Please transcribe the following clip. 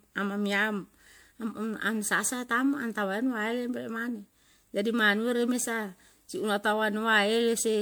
ama miyam, am um an sasa tam an tawaen waele me bole mane, jadi manuwe remesa, si una tawaen waele se,